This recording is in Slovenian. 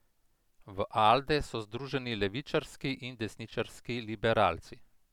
V Alde so združeni levičarski in desničarski liberalci.